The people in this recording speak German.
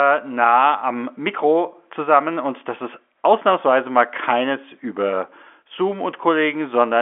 nah am Mikro zusammen und das ist ausnahmsweise mal keines über Zoom und Kollegen, sondern